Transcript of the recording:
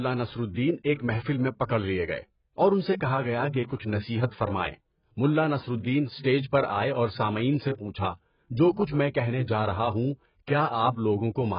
نصر الدین ایک محفل میں پکڑ لیے گئے اور ان سے کہا گیا کہ کچھ نصیحت فرمائیں، ملا نصر الدین اسٹیچ پر آئے اور سامعین سے پوچھا جو کچھ میں کہنے جا رہا ہوں کیا آپ لوگوں کو